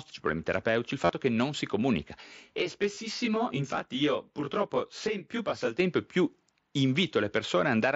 problemi terapeutici, il fatto che non si comunica. E spessissimo, infatti, io purtroppo, se più passa il tempo, più invito le persone ad andare